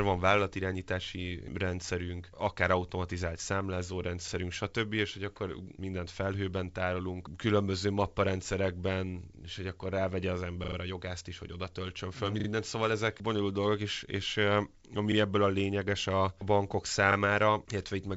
van vállalatirányítási rendszerünk, akár automatizált számlázó rendszerünk, stb., és hogy akkor mindent felhőben tárolunk, különböző mapparendszerekben, és hogy akkor rávegye az ember a jogást is, hogy oda töltsön föl mm. mindent, szóval ezek bonyolult dolgok, és, és ami ebből a lényeges a bankok számára, illetve itt meg